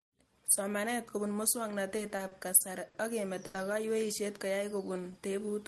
Somanet kopun muswognatet ab kasari ak kemeto kayweishet ko kiyae kopun tebutik